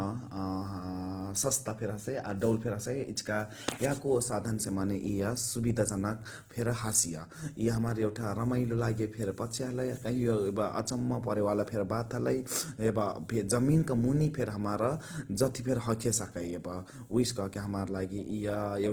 सस्ता फेरि हसइ आ डउल फेरि हसइ । इचिका याको साधनसे मने इया सुविधाजनक फेरि हसिय। इय हमार एउठा रमाइलो लागे फेरि पक्ष हलइ । कहियो अब अचम्म परेवाला फेरि बात हलइ । यब जमिनक मुनि हमार जथी फेरी हखे स्कइ यब । उहेसे कहके हमार लागि इय